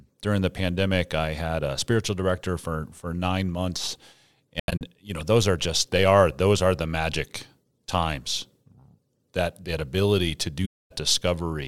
during the pandemic, I had a spiritual director for, for nine months. And, you know, those are just, they are, those are the magic times. That, that ability to do discovery,